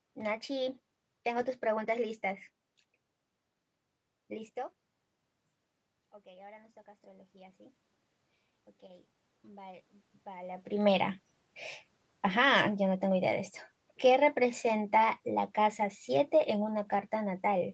Nachi, tengo tus preguntas listas. ¿Listo? Ok, ahora nos toca astrología, ¿sí? Ok, va, va la primera. Ajá, yo no tengo idea de esto. ¿Qué representa la casa 7 en una carta natal?